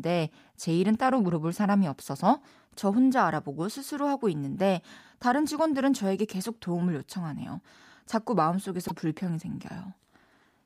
제 일은 따로 물어볼 사람이 없어서 저 혼자 알아보고 스스로 하고 있는데 다른 직원들은 저에게 계속 도움을 요청하네요. 자꾸 마음속에서 불평이 생겨요.